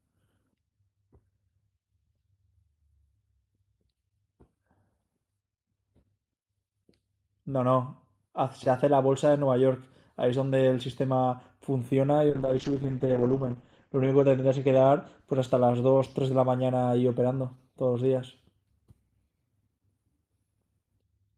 No, no. Haz- Se hace la bolsa de Nueva York. Ahí es donde el sistema funciona y donde hay suficiente volumen. Lo único que tendrías que quedar pues hasta las 2, 3 de la mañana ahí operando todos los días.